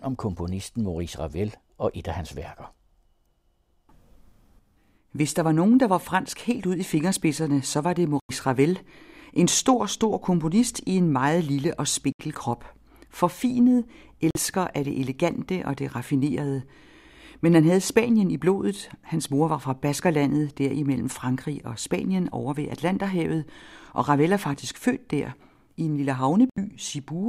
om komponisten Maurice Ravel og et af hans værker. Hvis der var nogen, der var fransk helt ud i fingerspidserne, så var det Maurice Ravel. En stor, stor komponist i en meget lille og spinkel krop. Forfinet, elsker af det elegante og det raffinerede. Men han havde Spanien i blodet. Hans mor var fra Baskerlandet, der imellem Frankrig og Spanien over ved Atlanterhavet, og Ravel er faktisk født der – i en lille havneby, Sibur,